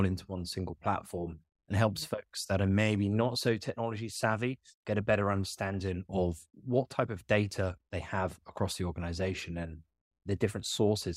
into one single platform and helps folks that are maybe not so technology savvy get a better understanding of what type of data they have across the organization and the different sources